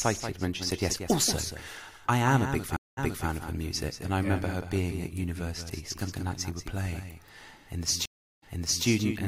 excited when she said yes. Also, I am a big fan of her music, and I yeah. remember her being at university. Skunk Anansie were playing in the student, and